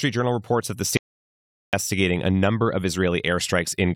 Street Journal reports that the State investigating a number of Israeli airstrikes in